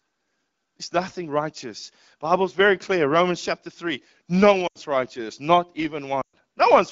There's nothing righteous. Bible's very clear. Romans chapter 3. No one's righteous, not even one. No one's